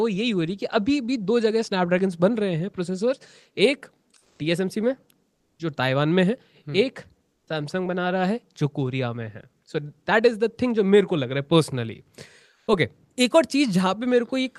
वो यही हो रही है कि अभी भी दो जगह स्नैपड्रैगन बन रहे हैं प्रोसेसर एक टी में जो ताइवान में है हम्म। एक सैमसंग बना रहा है जो कोरिया में है so that is the thing जो मेरे को लग रहा है पर्सनली ओके okay, एक और चीज़ जहाँ पे मेरे को ये